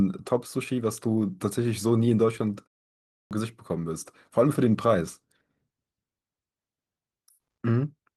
ein Top-Sushi, was du tatsächlich so nie in Deutschland Gesicht bekommen wirst. Vor allem für den Preis. Mhm.